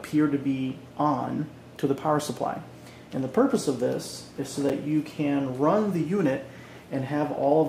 appear to be on to the power supply. And the purpose of this is so that you can run the unit and have all of